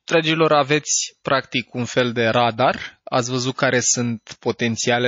dragilor, aveți practic un fel de radar, ați văzut care sunt potențialele